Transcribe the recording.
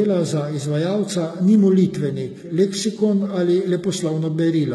dela za izvajalca ni molitvenik, leksikon ali leposlovno berilo.